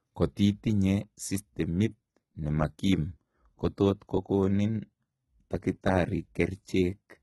Kotitinye systemit nemakim kotot kokonin takitari kercheek